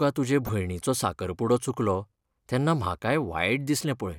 तुजे भयणीचो साकरपुडो चुकलो तेन्ना म्हाकाय वायट दिसलें पळय.